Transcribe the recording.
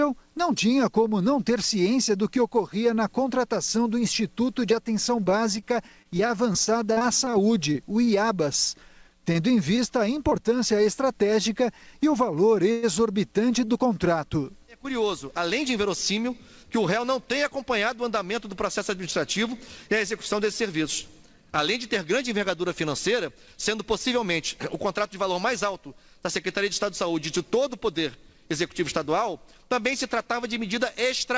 não tinha como não ter ciência do que ocorria na contratação do Instituto de Atenção Básica e Avançada à Saúde, o IABAS tendo em vista a importância estratégica e o valor exorbitante do contrato. É curioso, além de inverossímil, que o réu não tenha acompanhado o andamento do processo administrativo e a execução desses serviços. Além de ter grande envergadura financeira, sendo possivelmente o contrato de valor mais alto da Secretaria de Estado de Saúde de todo o poder Executivo Estadual, também se tratava de medida